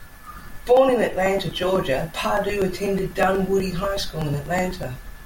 Born in Atlanta, Georgia, Pardue attended Dunwoody High School in Atlanta.